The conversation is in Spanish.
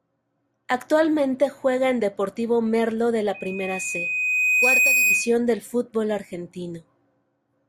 Actualmente juega en Deportivo Merlo de la Primera C, cuarta división del fútbol argentino.